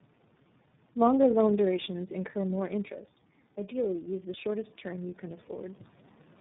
Longer loan durations incur more interest, ideally use the shortest term you can afford.